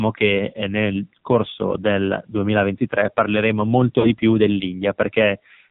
che eh, nel corso del 2023 parleremo molto di più dell'India perché